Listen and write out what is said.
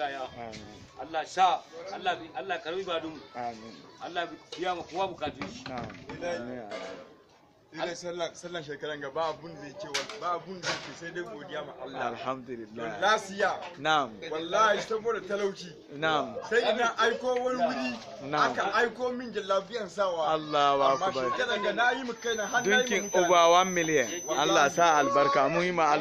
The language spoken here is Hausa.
ya Amin. Allah sha Allah Allah karbi badun. Amin. Allah biya mu kuwa bukatun shi. Amin. ina sallan sallan shekaran ga ba abun zai ce ba abun da ce sai dai godiya ma Allah alhamdulillah lasiya na'am wallahi saboda talauci na'am sai ina aiko wani wuri aka aiko min jallabiyan sawa akbar amma shekaran ga nayi mu uba 1 million Allah sa albarka mu yi ma